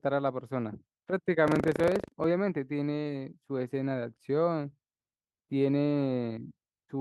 a la persona. Prácticamente eso es, obviamente tiene su escena de acción, tiene